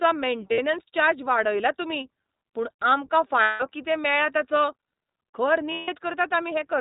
Maintenance charge वाडयला तुमी, पूण आमकां फायदो कितें मेळ्ळा ताचो? खर निशेद करतात आमी हे